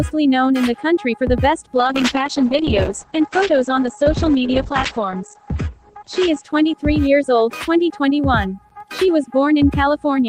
mostly known in the country for the best blogging fashion videos and photos on the social media platforms. She is 23 years old, 2021. She was born in California.